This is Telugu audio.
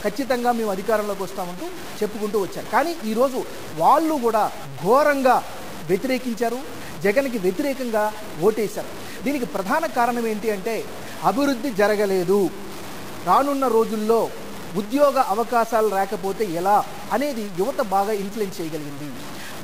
ఖచ్చితంగా మేము అధికారంలోకి వస్తామంటూ చెప్పుకుంటూ వచ్చారు కానీ ఈరోజు వాళ్ళు కూడా ఘోరంగా వ్యతిరేకించారు జగన్కి వ్యతిరేకంగా ఓటేశారు దీనికి ప్రధాన కారణం ఏంటి అంటే అభివృద్ధి జరగలేదు రానున్న రోజుల్లో ఉద్యోగ అవకాశాలు రాకపోతే ఎలా అనేది యువత బాగా ఇన్ఫ్లుయెన్స్ చేయగలిగింది